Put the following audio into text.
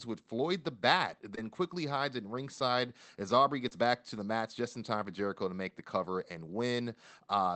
with Floyd the Bat, then quickly hides in ringside as Aubrey gets back to the mats just in time for Jericho to make the cover and win. Uh,